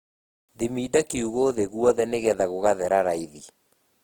Thimida kiugũ thĩ gwothe nĩgetha gũgathera raithi.